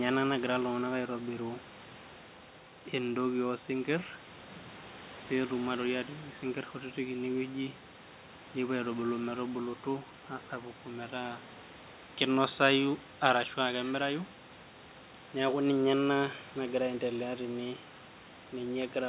ena nagira iltungank aitobiru entoki oosinkir, pee etum aitoki aatipk isinkir ine, wueji nipopuo aitubulu metubulutu aasapuku metaa kinosayu, araashu aa kemirayu, neku ninye ena nagira aendelea tene. ninye egira